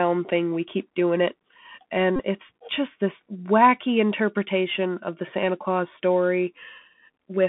round thing. We keep doing it, and it's just this wacky interpretation of the Santa Claus story with